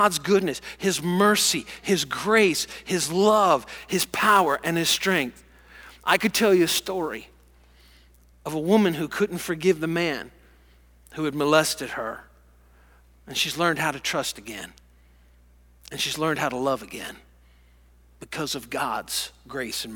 goodness, His mercy, His grace, His love, His power, and His strength. I could tell you a story of a woman who couldn't forgive the man who had molested her, and she's learned how to trust again, and she's learned how to love again because of God's grace and